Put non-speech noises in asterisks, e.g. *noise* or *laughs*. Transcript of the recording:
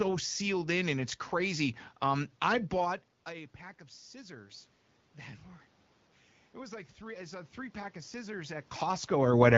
sealed in and it's crazy. Um, I bought a pack of scissors *laughs* that were it was like three, it's a three pack of scissors at Costco or whatever,